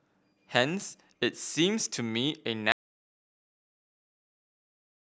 hence it seems to me a natural